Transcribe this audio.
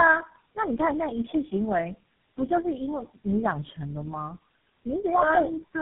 啊。那你刚才那一切行为，不就是因为你养成的吗？你一直让对，